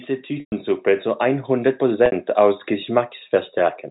diese Tütensuppe zu einhundert Prozent aus Geschmacksverstärkern.